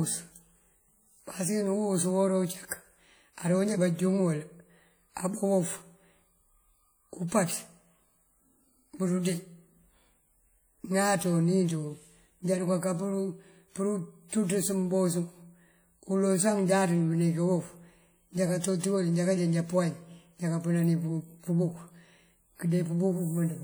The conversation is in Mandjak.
pasëkin uwus uwora uncak aroonjá banjúŋul abá wof umpaţ burëndee ŋáaţo níinţo járuka ka pëduţúţës mbos. Uloŋ sá jáaţ bëndika wof njá katoti wël njá kanjá jáampuwañ, njá kapënani pëbunk këndee pëpunk pëmënţu